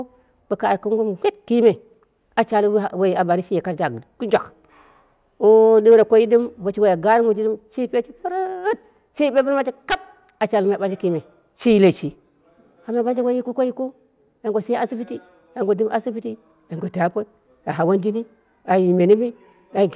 boko akre ngwit kime ashi al woi aɓatri shi kore tama gɨjak ou lorakoi ɗim doshi al gari monji shi peji kɨri- hɨt shi ɓelɨmaji kap ashi almai ɓanje kime shi yile shi, amma b'anje woi gokoi yikɨu ai ngwa sai ashibiti ai ngwa dɨm ashibiti, ai ngwa taipot, ai hawan jini ai minimi